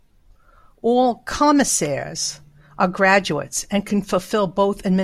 All "commissaires" are graduates and can fulfill both